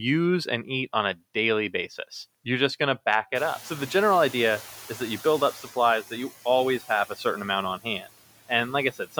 use and eat on a daily basis. You're just going to back it up. So the general idea is that you build up supplies that you always have a certain amount on hand. And like I said,